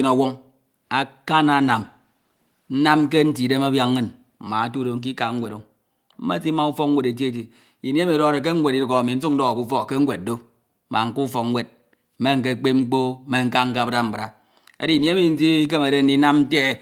syin owiñ, akamanam nnamke nte idem abiak inñ mbak etudo nkika nwed. Mmesima nfok nwed eto eti, im emi edọhọde ke nwed idukhe ami nsuk ndọhọ ke utọk ke nwed do mbak nka nfu nwed me nkekpep mkpo, me nka nkebra mbia. Edi ini emi nsikemede nte